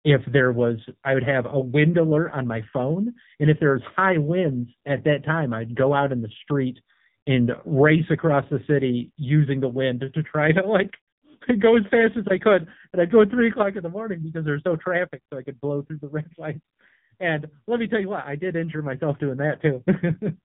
if there was, I would have a wind alert on my phone. And if there was high winds at that time, I'd go out in the street and race across the city using the wind to try to like go as fast as I could. And I'd go at three o'clock in the morning because there was no traffic, so I could blow through the red lights. And let me tell you what, I did injure myself doing that too.